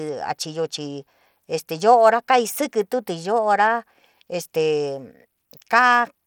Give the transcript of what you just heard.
chii este yoo hora kaisíkítutí yoo hora